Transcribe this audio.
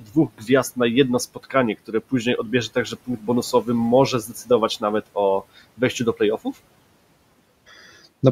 dwóch gwiazd na jedno spotkanie, które później odbierze także punkt bonusowy, może zdecydować nawet o wejściu do playoffów? Na